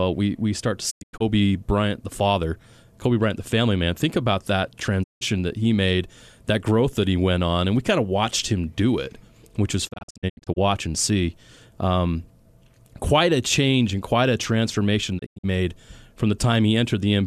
we, we start to see Kobe Bryant, the father, Kobe Bryant, the family man. Think about that transition that he made, that growth that he went on. And we kind of watched him do it, which was fascinating to watch and see. Um, quite a change and quite a transformation that he made from the time he entered the